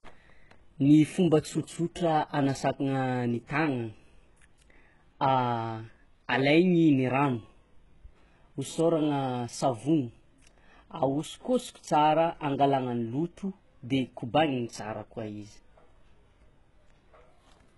Ny fomba tsotsotra hanasana ny tanana, alainy ny rano, hosorana savony, ahosokôsoko tsara hangalana ny loto de kobanina tsara, koa izy.